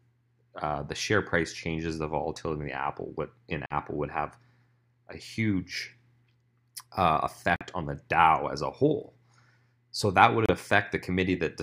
uh, the share price changes the volatility in the Apple would, in Apple would have a huge uh, effect on the Dow as a whole. So that would affect the committee that